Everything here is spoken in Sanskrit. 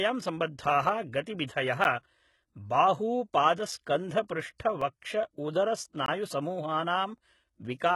सम्बद्धाः गतिविधयः बाहूपादस्कन्धपृष्ठवक्षउदरस्नायुसमूहानां विकासे